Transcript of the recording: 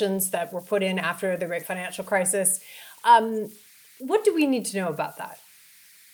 that were put in after the Great Financial Crisis. Um, what do we need to know about that?